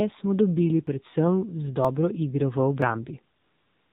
smo dobili predvsem z dobro igro v obrambi.